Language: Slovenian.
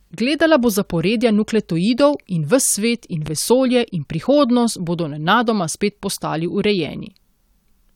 Gledala bo zaporedja nukleotidov in ves svet in vesolje in prihodnost bodo nenadoma spet postali urejeni.